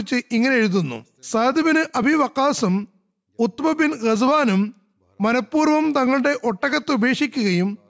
ഇങ്ങനെ എഴുതുന്നു സയദ് ബിൻ അബി വക്കാസും ഉത്മ ബിൻ ഖസ്വാനും മനഃപൂർവ്വം തങ്ങളുടെ ഒട്ടകത്ത് ഉപേക്ഷിക്കുകയും